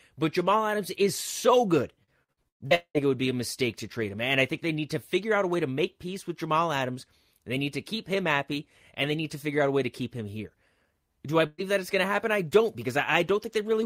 But Jamal Adams is so good that I think it would be a mistake to trade him. And I think they need to figure out a way to make peace with Jamal Adams. They need to keep him happy, and they need to figure out a way to keep him here. Do I believe that it's going to happen? I don't, because I, I don't think they really